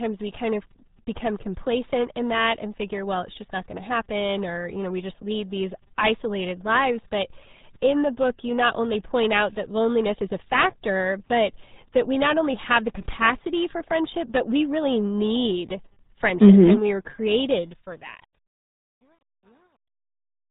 we kind of become complacent in that and figure, well, it's just not going to happen, or, you know, we just lead these isolated lives. But in the book, you not only point out that loneliness is a factor, but that we not only have the capacity for friendship, but we really need friendship mm-hmm. and we were created for that. Do you want to talk yeah. about that a little